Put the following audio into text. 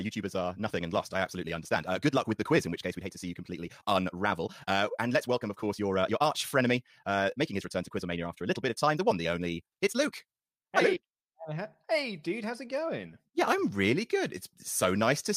YouTubers are nothing and lost. I absolutely understand. Uh, good luck with the quiz, in which case we'd hate to see you completely unravel. Uh, and let's welcome, of course, your uh, your arch frenemy, uh, making his return to Quizomania after a little bit of time. The one, the only. It's Luke. Hey. Hi, Luke. Uh, hey, dude, how's it going? Yeah, I'm really good. It's so nice to